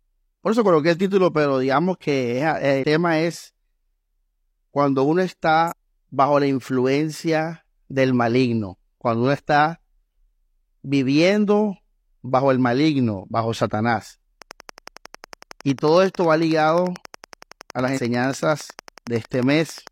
Por eso coloqué el título, pero digamos que tema es cuando uno está bajo la influencia del maligno, cuando uno está viviendo bajo el maligno, bajo Satanás. Y todo esto va ligado a las enseñanzas de este mes,